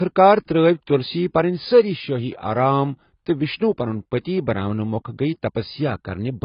کار ترٲوۍ تلسی پنٕنۍ سٲرِی شٲہی آرام تہٕ وشنوٗ پنُن پتی بناونہٕ مۄکھ گٔیہ تپسیا کرنہِ